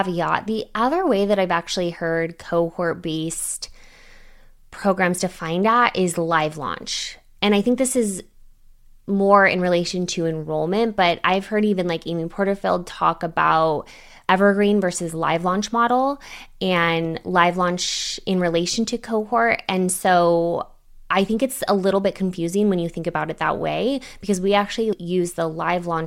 caveat, the other way that I've actually heard cohort based programs defined at is live launch. And I think this is more in relation to enrollment, but I've heard even like Amy Porterfield talk about evergreen versus live launch model and live launch in relation to cohort. And so I think it's a little bit confusing when you think about it that way because we actually use the live launch